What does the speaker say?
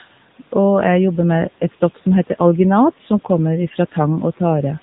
Og jeg jobber med et stoff som heter alginat, som kommer ifra tang og tare.